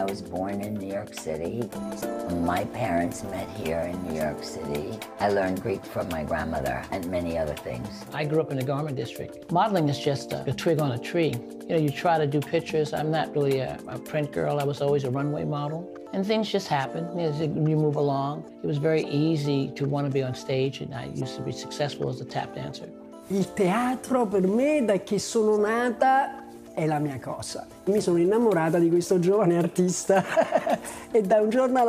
was born in New York City. My parents met here in New York City. I learned Greek from my grandmother and many other things. I grew up in the garment district. Modeling is just a, a twig on a tree. You know, you try to do pictures. I'm not really a, a print girl. I was always a runway model and things just happen. as you move along. It was very easy to want to be on stage, and I used to be successful as a talent Il teatro per me, da che sono nata, è la mia cosa. Mi sono innamorata di questo giovane artista e da un giorno